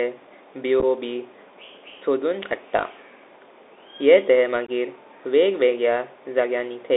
तेह बीयो भी सोडून कडता। यें तेह मागीर वेग वेग्र्या जाग्यानी